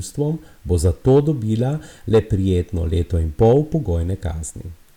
tožilstvom, bo za to dobila le prijetno leto in pol pogojne kazni.